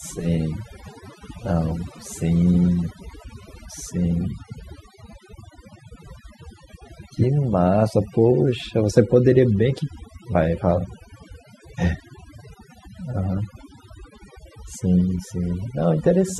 Sim, não, sim, sim. Que massa, poxa, você poderia bem que. Vai, fala. Aham. Sim, sim. Não, interessante.